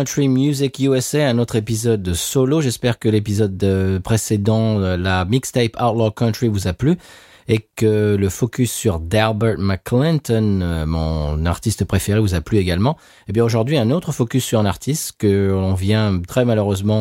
Country Music USA, un autre épisode de solo. J'espère que l'épisode précédent, euh, la mixtape Outlaw Country, vous a plu et que le focus sur Darbert McClinton, euh, mon artiste préféré, vous a plu également. et eh bien aujourd'hui, un autre focus sur un artiste que l'on vient très malheureusement